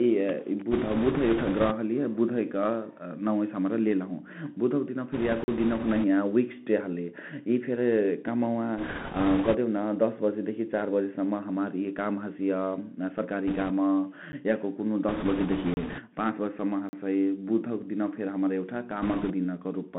इ बुध्, बुध यौठा गर्ह हलिय बुधइ क नाउ से हमरही लेलहु । बुधइक दिनवा फेरी याको दिनवा उइक्स डे हलिय । इ फेरी कमवा कह्देउ न दस बजे देखी चार बजे सम्म हमार इय काम हसिय सर्कारी काम याको कुनुहु दस बजे देखी पाच बजे सम्म हसइ । बुधउका दिनवा यउठा काम क दिन क रुप्मा